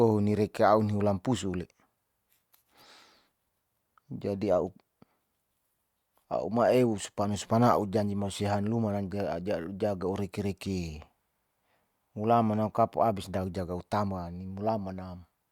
ni reki au ni hulam pusu le au ma'eu supan supan a'u jaji macia hanluma jaga'o reke-reke ulaman au kapo abis dajaga utama ni mulamana